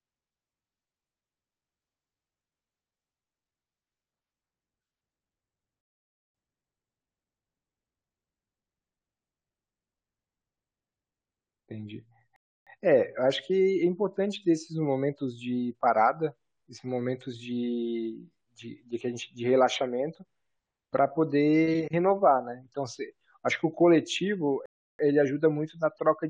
Entendi. É, eu acho que é importante ter esses momentos de parada, esses momentos de, de, de, que a gente, de relaxamento, para poder renovar, né? Então, se- acho que o coletivo, ele ajuda muito na troca